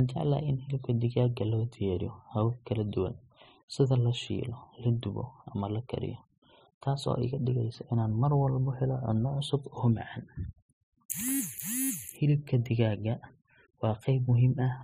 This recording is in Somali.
jeclahay in hilibka digaaga loo diyaariyo habab kala duwan sida la shiilo, la dubo ama la kariyo taas oo iga dhigaysa inaan mar walba helo cunno cusub oo macaan. Hilibka digaaga waa qayb muhiim ah